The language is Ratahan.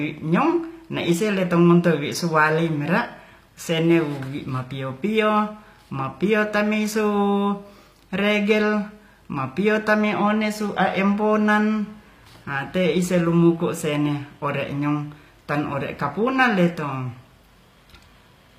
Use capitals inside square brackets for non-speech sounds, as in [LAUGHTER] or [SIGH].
nyong na'ise letumotowisuwaling merak senowuwi [NOISE] mapiopio mapio tameisu regel mapio tami one suamemponan a te ise lumuku seneh ore'nyong tan ore'kapuna letong